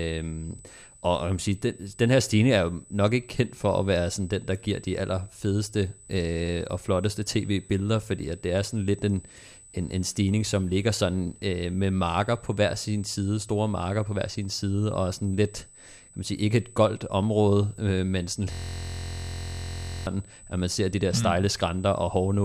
Øh, og jeg kan sige, den, den her Stine er jo nok ikke kendt for at være sådan den, der giver de allerfedeste øh, og flotteste tv-billeder, fordi at det er sådan lidt en, en, en stigning, som ligger sådan øh, med marker på hver sin side, store marker på hver sin side, og sådan lidt kan man sige, ikke et goldt område, øh, men sådan sådan, at man ser de der mm. stejle skrænter og